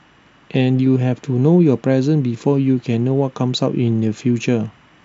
and you have to know your present before you can know what comes up in the future